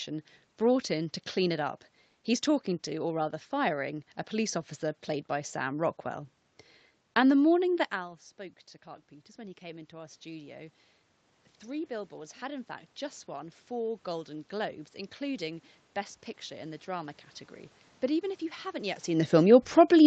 brought in to clean it up. He's talking to, or rather firing, a police officer played by Sam Rockwell. And the morning that Al spoke to Clarke Peters when he came into our studio, Three Billboards had, in fact, just won four Golden Globes, including Best Picture in the drama category. But even if you haven't yet seen the film, you'll probably